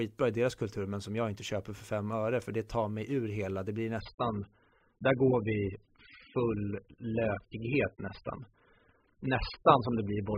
skitbra i deras kultur, men som jag inte köper för fem öre, för det tar mig ur hela, det blir nästan, där går vi full lökighet nästan. Nästan som det blir i